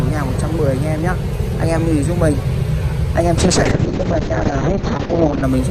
số nhà 110 anh em nhé anh em lưu giúp mình anh em chia sẻ thông tin cho mình nha là hết tháng cô hồn là mình sẽ